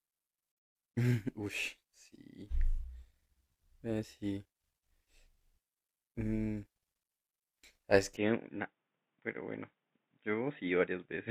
Ush, sí, eh, sí. Mm, ¿sabes qué? Nah, pero bueno, yo sí varias veces.